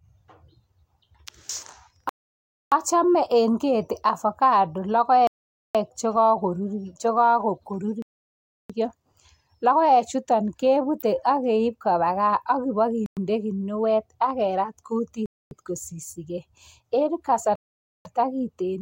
Achame eng keti, avacado logoek che kakoruriio. Logoek chutok, keoutei ak keip kopa gaa, ak kobakinde kinuet, ak kerat kutit ak kosishigei. akoi kasar